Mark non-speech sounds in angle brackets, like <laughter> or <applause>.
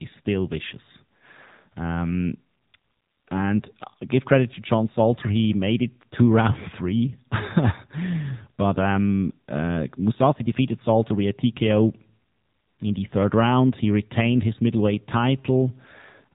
is still vicious. Um, and uh, give credit to John Salter, he made it to <laughs> round three. but um, uh, Mousasi defeated Salter via TKO in the third round. He retained his middleweight title.